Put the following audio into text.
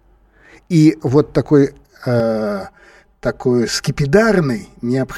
И вот такой, э, такой скипидарной